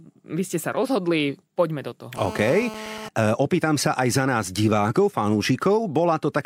vy ste sa rozhodli, poďme do toho. OK. E, opýtam sa aj za nás divákov, fanúšikov. Bola to